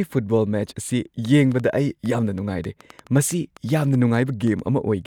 Football match ꯑꯁꯤ ꯌꯦꯡꯕꯗ ꯑꯩ ꯌꯥꯝꯅ ꯅꯨꯡꯉꯥꯏꯔꯦ! ꯃꯁꯤ ꯌꯥꯝꯅ ꯅꯨꯡꯉꯥꯏꯕ ꯒꯦꯝ ꯑꯃ ꯑꯣꯏꯒꯅꯤ꯫